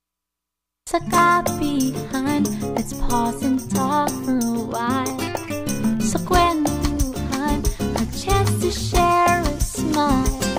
Tuck out behind, let's pause and talk for a while. So when find a chance to share a smile.